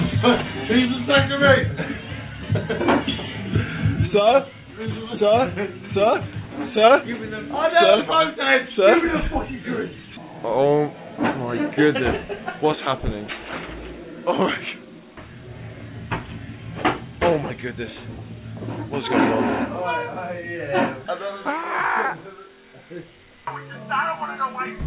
He's a second mate. Sir? Sir? Sir? Sir? Give me the oh, sir? Give me the fucking crisp. Oh my goodness. What's happening? Oh my god. Oh my goodness. What's going on? Oh, yeah. I don't want to know